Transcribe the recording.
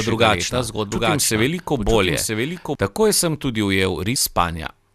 leta zgodba drugačna, počutim se veliko bolje, takoj sem tudi ujel spanja.